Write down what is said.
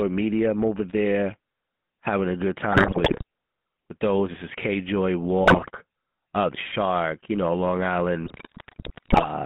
media i'm over there having a good time with with those this is k-joy walk uh the shark you know long island uh